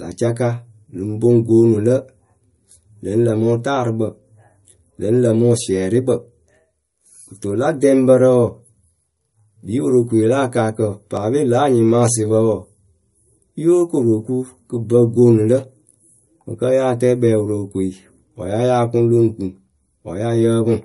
la caka lɨŋ poŋ goonu lǝ, lɨŋ lǝmɨ wɨtaarɨkpǝ, lɨŋ lǝmɨ wɨsiɛrɩkpǝ Kɨto lǎ dɛŋbǝrǝ wɔɔ, gbii Worokoe la akaakǝ, paape ŋla anyɩmaasɩpǝ wɔɔ, Yóo koru ku kɨ bǝ goonu lǝ mɨ kǝ́ ya tɛɛ kpɛɛ rɨ Worokoe wǝ́ ya yáa kʊŋlo ŋ kuŋ ŋu, Wǝ́ ya yǝ́ǝ pɨ ŋwʊ,